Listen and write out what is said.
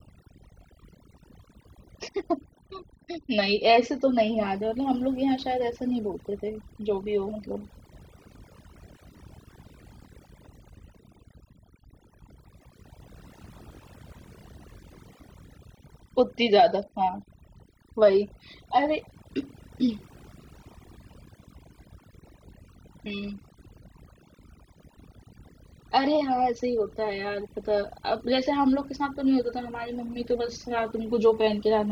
नहीं ऐसे तो नहीं याद है मतलब हम लोग यहाँ शायद ऐसा नहीं बोलते थे जो भी हो मतलब उतनी ज्यादा हाँ वही अरे हम्म अरे हाँ ऐसे ही होता है यार पता अब जैसे हम लोग के साथ तो नहीं होता था हमारी मम्मी तो बस हाँ तुमको जो पहन के जाना